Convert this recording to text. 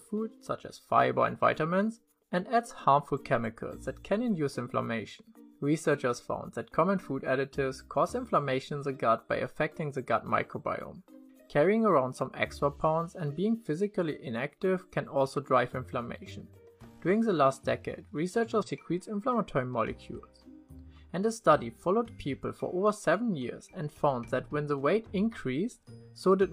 food, such as fiber and vitamins, and adds harmful chemicals that can induce inflammation. Researchers found that common food additives cause inflammation in the gut by affecting the gut microbiome. Carrying around some extra pounds and being physically inactive can also drive inflammation. During the last decade, researchers found that fat tissue secretes inflammatory molecules. And a study followed people for over 7 years and found that when the weight increased, so did